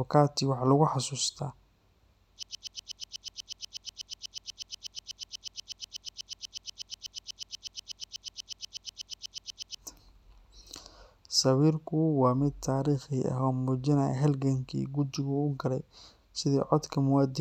lagu xasuustaa Sawirku waa mid taariikhi ah oo muujinaya halgankii guddigu u galay sidii codka muwaadinka